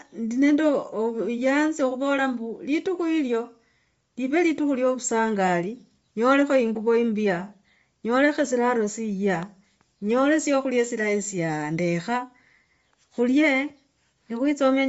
ndi nende ovuyanzi okhuvola mbu, litukhu yilyo live litukhu iyo ovusangali, nyolekho yinguvo imbya, nyolekho silaro siya, nyolekho syakhula silayi syandekha, khulie ni khwitsomia